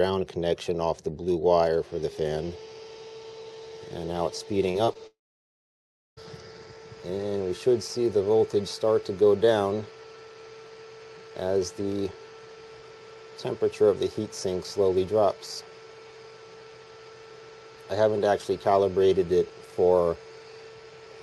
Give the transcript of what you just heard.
ground connection off the blue wire for the fan. And now it's speeding up. And we should see the voltage start to go down as the temperature of the heatsink slowly drops. I haven't actually calibrated it for